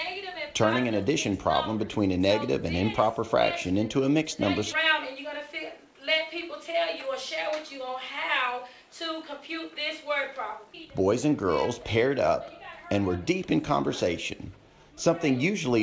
turning an addition problem between a negative and improper fraction into a mixed number around and you're going to let people tell you or share with you on how to compute this word problem. Boys and girls paired up and were deep in conversation, something usually